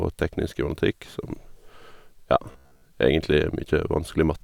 teknisk kybernetikk, som, ja, egentlig er mye vanskelig matte.